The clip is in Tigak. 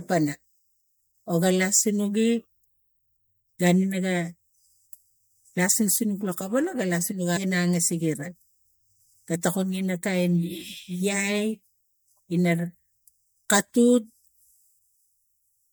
pana oga las sunugi gunum riga lasul sinuk lo kawelo ga lasinuk ina anagasik ira ga tokunina kain iai in katut